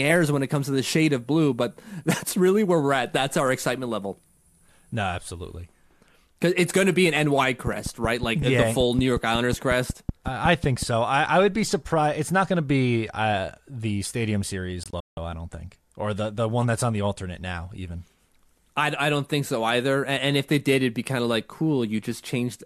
hairs when it comes to the shade of blue, but that's really where we're at. That's our excitement level. No, absolutely, because it's going to be an NY crest, right? Like yeah. the full New York Islanders crest. I think so. I, I would be surprised. It's not going to be uh, the Stadium Series logo, I don't think or the the one that's on the alternate now even I, I don't think so either and, if they did it'd be kind of like cool you just changed